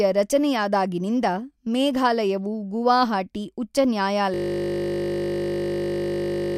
ರಚನೆಯಾದಾಗಿನಿಂದ, ಮೇಘಾಲಯವು ಗುವಾಹಟಿ ಉಚ್ಚ ನ್ಯಾಯಾಲಯದ